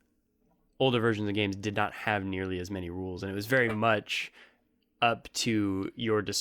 older versions of games did not have nearly as many rules, and it was very much up to your